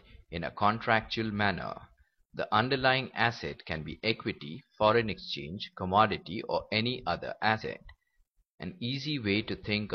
in a contractual manner. The underlying asset can be equity, foreign exchange, commodity or any other asset. An easy way to think